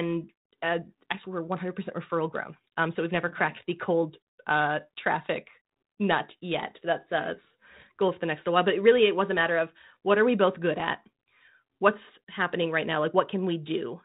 and uh, actually, we're 100% referral grown. Um, so we've never cracked the cold uh, traffic nut yet. That's uh, goal for the next little while. But it really, it was a matter of what are we both good at? What's happening right now? Like, what can we do?